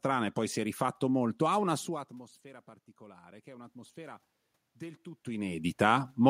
strana e poi si è rifatto molto, ha una sua atmosfera particolare che è un'atmosfera del tutto inedita,